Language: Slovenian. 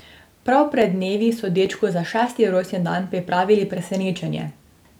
Prav pred dnevi so dečku za šesti rojstni dan pripravili presenečenje.